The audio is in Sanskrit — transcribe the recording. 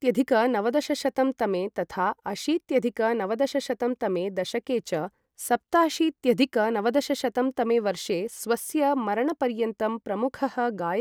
नवदशशतं तमे तथा अशीत्यधिक नवदशशतं तमे दशके च सप्ताशीत्यधिक नवदशशतं तमे वर्षे स्वस्य मरणपर्यन्तं प्रमुखः